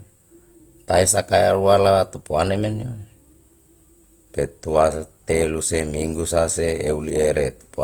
tae saka euwala tupuane menio petua se telu se minggu sa se euliere tupuane